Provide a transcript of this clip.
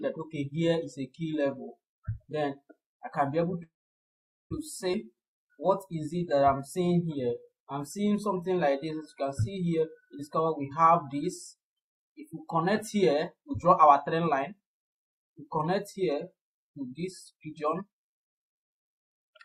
that okay, here is a key level. Then I can be able to say what is it that I'm seeing here? I'm seeing something like this. As you can see here, it is discover we have this. If we connect here, we draw our trend line. We connect here to this region.